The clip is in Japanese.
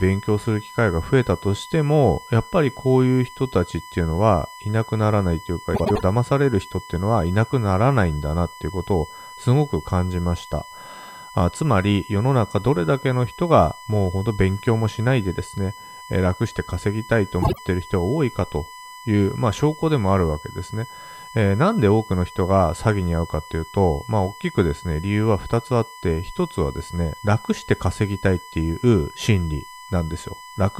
勉強する機会が増えたとしても、やっぱりこういう人たちっていうのはいなくならないというか、要は騙される人っていうのはいなくならないんだなっていうことをすごく感じました。あつまり世の中どれだけの人がもうほんと勉強もしないでですね、えー、楽して稼ぎたいと思っている人が多いかという、まあ、証拠でもあるわけですね、えー、なんで多くの人が詐欺に遭うかっていうと、まあ、大きくですね、理由は2つあって、1つはですね、楽して稼ぎたいっていう心理なんですよ。楽